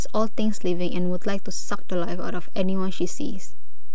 all things living and would like to suck The Life out of anyone she sees